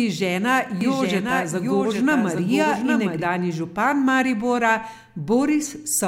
žena Jožeta Zagožna Marija in nekdanji župan Maribora Boris